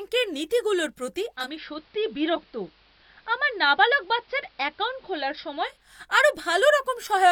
ব্যাঙ্কের নীতিগুলোর প্রতি আমি সত্যিই বিরক্ত! আমার নাবালক বাচ্চার অ্যাকাউন্ট খোলার সময় আরও ভালোরকম সহায়তা